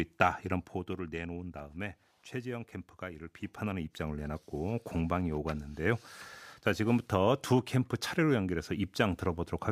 있다 이런 보도를 내놓은 다음에 최재형 캠프가 이를 비판하는 입장을 내놨고 공방이 오갔는데요. 자 지금부터 두 캠프 차례로 연결해서 입장 들어보도록